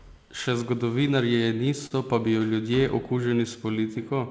Še zgodovinarji je niso, pa bi jo ljudje, okuženi s politiko?